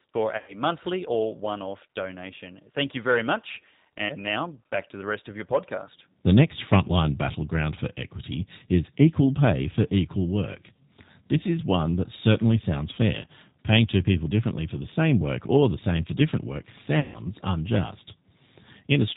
for monthly or one off donation. Thank you very much. And now back to the rest of your podcast. The next frontline battleground for equity is equal pay for equal work. This is one that certainly sounds fair. Paying two people differently for the same work or the same for different work sounds unjust. In